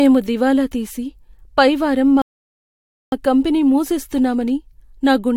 మేము దివాలా తీసి, పై వారం మా కంపెనీ మూసేస్తున్నామని నా